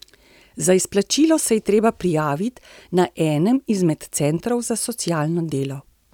Za izplačilo se je treba prijaviti na enem izmed centrov za socialno delo.